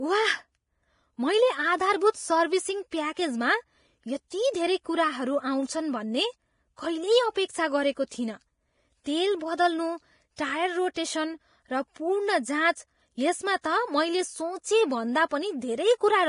वाह, मैले आधारभूत सर्भिसिङ प्याकेजमा यति धेरै कुराहरू आउँछन् भन्ने कहिल्यै अपेक्षा गरेको थिइनँ। तेल बदल्नु, टायर रोटेसन, र पूर्ण जाँच, यसमा त मैले सोचेभन्दा पनि धेरै कुरा